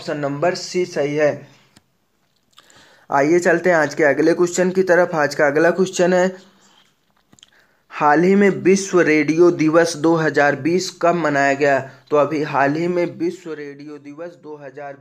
option number C सही है आइए चलते हैं आज के अगले क्वेश्चन की तरफ आज का अगला क्वेश्चन है हाल ही में विश्व रेडियो दिवस 2020 कब मनाया गया तो अभी हाल ही में विश्व रेडियो दिवस 2020